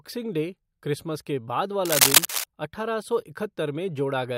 boxing Day, Christmas के बाद वाला दिन, अठारह सौ इकहत्तर में जोड़ा गया